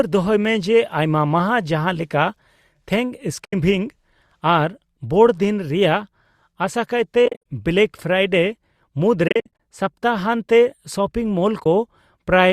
ᱫᱚᱦᱚᱭ ᱢᱮ ᱡᱮ ᱟᱭᱢᱟ ᱢᱟᱦᱟᱼ ᱡᱟᱦᱟᱸ ᱞᱮᱠᱟ ᱛᱷᱮᱝᱠᱚᱥᱜᱤᱵᱷᱤᱝ ᱟᱨ ᱵᱚᱲᱚ ᱫᱤᱱ ᱨᱮᱭᱟᱜ (ᱟᱥᱟᱠᱟᱭᱛᱮ ᱵᱮᱞᱮᱠ ᱯᱷᱮᱨᱟᱭᱰᱮ) ᱢᱩᱫᱨᱮ ᱥᱚᱯᱛᱟᱦᱟᱱᱛᱮᱼ ᱥᱚᱯᱤᱝ ᱢᱚᱞ ᱠᱚ ᱯᱨᱟᱭ